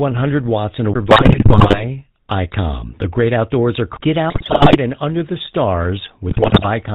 100 watts in a provided by ICOM. The great outdoors are Get outside and under the stars with one of ICOM's